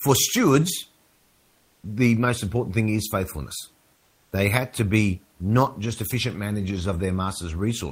For stewards, the most important thing is faithfulness. They had to be not just efficient managers of their master's resources.